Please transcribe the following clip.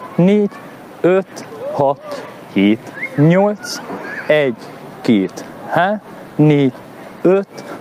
négy, öt, hat, hét, nyolc. Egy, két, hát. négy, öt,